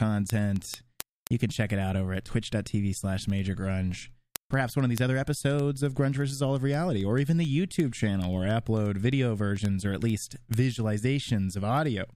content, you can check it out over at twitch.tv slash major grunge. Perhaps one of these other episodes of Grunge vs. All of Reality, or even the YouTube channel where I upload video versions or at least visualizations of audio